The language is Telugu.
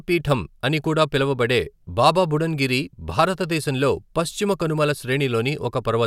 పీఠం అని కూడా పిలువబడే బాబా బుడన్ గిరి భారతదేశంలో పశ్చిమ కనుమల శ్రేణిలోని ఒక పర్వతం.